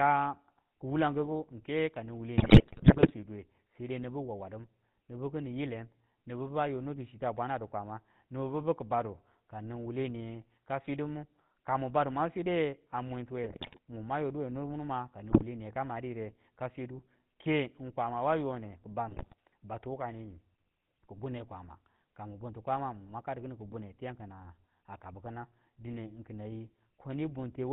kuwulang kiku ng ke kanang wuwule niye beka sweduwe sede nibu wawadin nibu kani yilem, nibu biba yoniti chita bwana di kwama, nibu biba ki badu ka nang wawule niye ka swidu mu ka mun badu mwan swide a mwin tuwe mun mwan yodiwe nurmumi ma kanan wuwuleniye ka madi yire ka siridu, ke ng kwamawa yone ki banu ki bati wuka ni, kibune kwama ka mun bunti kwama mun mwan kadu kini kibune tiyangu kina kabu kinangu dine kina yi koni bunte